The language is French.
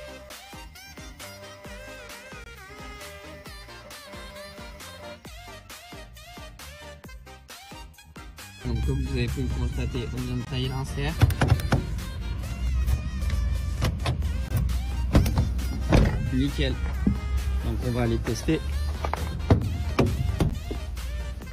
Donc comme vous avez pu le constater, on vient de tailler l'insert. nickel. Donc on va aller tester